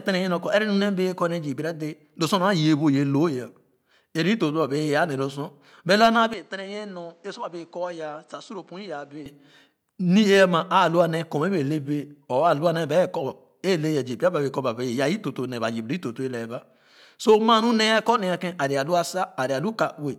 tere nyie nor kɔ ɛrɛ mu ner ama bee ye kɔ mɛ zü deeradee lo su nor a yii bu ye loo al é loo etǒp tõp ba wɛɛ yaa ne loo sor but loo ana bee tene nyie nor e sor ba bee kɔ yah sa su loo pun yaa bee ni-ee ama a lua nee kum ebee le bẽẽ or aa a lua nee bɛa kɔ é le ye zii pya ba bee yaa itop tõp ne ba yip loo itõp tõp laa ba so. maa nu nee a kɔ ne a ken a le a lu a sa ale alu kane